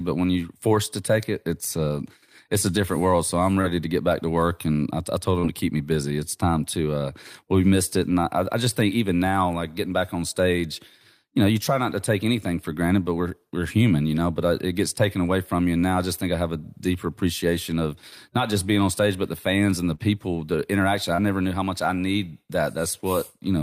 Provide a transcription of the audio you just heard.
but when you're forced to take it, it's a uh, it's a different world. So I'm ready to get back to work. And I, I told them to keep me busy. It's time to. Uh, we missed it, and I, I just think even now, like getting back on stage you know, you try not to take anything for granted, but we're we're human, you know. But I, uh, it gets taken away from you, and now I just think I have a deeper appreciation of not just being on stage, but the fans and the people, the interaction. I never knew how much I need that. That's what you know I